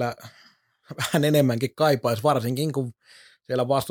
vähän enemmänkin kaipaisi, varsinkin kun siellä